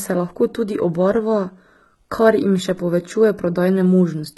se lahko tudi obarva, kar jim še povečuje prodajne možnosti.